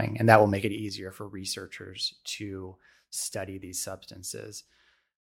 And that will make it easier for researchers to study these substances.